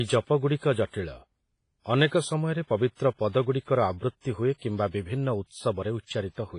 ଜପଗୁଡ଼ିକ ଜଟିଳ । ଅନେକ ସମୟରେ ପବିତ୍ର ପଦଗୁଡ଼ିକର ଆବୃତ୍ତି ହୁଏ କିମ୍ବା ବିଭିନ୍ନ ଉତ୍ସବରେ ଉଚ୍ଚାରିତ ହୁଏ